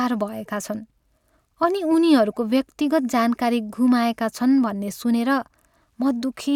भएका छन् अनि उनीहरूको व्यक्तिगत जानकारी गुमाएका छन् भन्ने सुनेर म दुःखी